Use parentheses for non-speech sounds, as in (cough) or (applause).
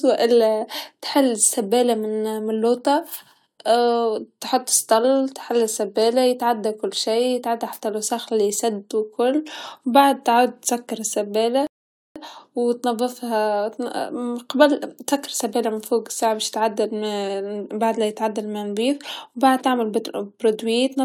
و إلا تحل سباله من ماللوطا (hesitation) تحط سطل، تحل السباله يتعدى كل شيء يتعدى حتى الوسخ ليسد و كل بعد تعاود تسكر السباله و تنظفها (hesitation) قبل تسكر السباله مالفوق ساعه باش تعدى الما، بعد ما يتعدي الما نظيف بعده تعمل برو-برودوي